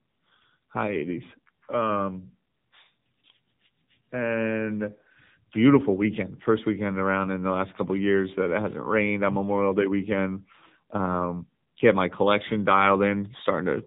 High 80s. Um, and beautiful weekend. First weekend around in the last couple years that it hasn't rained on Memorial Day weekend. Um, get my collection dialed in. Starting to